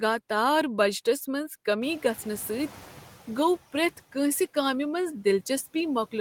لگاتار بجٹس منٛز کٔمی گژھنہٕ سۭتۍ گوٚو پرٛیتھ کٲنسہ کامہ منز دلچسپی